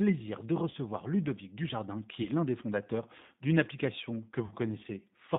plaisir de recevoir Ludovic Dujardin, qui l'un des fondateurs d'une application que vous connaissez